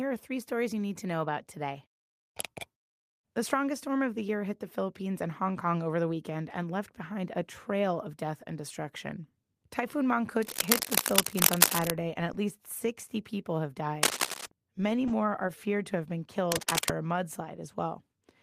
are three stories you need to know about today. The strongest storm of the year hit the Philippines and Hong Kong over the weekend and left behind a trail of death and destruction. Typhoon Mangkhut hit the Philippines on Saturday, and at least 60 people have died. Many more are feared to have been killed after a mudslide as well.